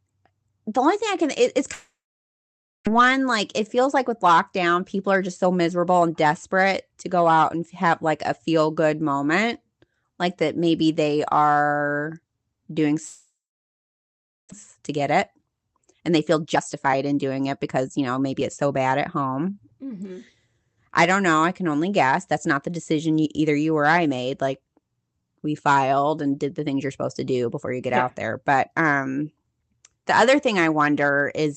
the only thing I can it, it's kind One, like it feels like with lockdown, people are just so miserable and desperate to go out and have like a feel good moment, like that maybe they are doing some things to get it and they feel justified in doing it because, you know, maybe it's so bad at home. Mm-hmm. I don't know. I can only guess. That's not the decision you, either you or I made. Like we filed and did the things you're supposed to do before you get yeah. out there. But um the other thing I wonder is